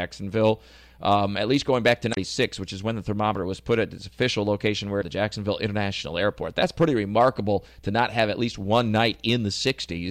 Jacksonville um, at least going back to 1946, which is when the thermometer was put at its official location where the Jacksonville International Airport. That's pretty remarkable to not have at least one night in the 60s